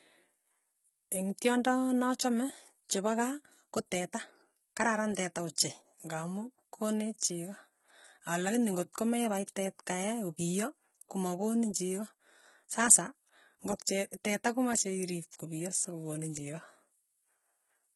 Eng' tyondo nachame, chepo kaa ko teta, kararan teta ochei ng'amu konech cheko, alakini ng'ot ko me pai tetkai ee, kopiyo, komakonin cheko, sasa ngokchiee teta komache irip kopiyo sokokonin cheko.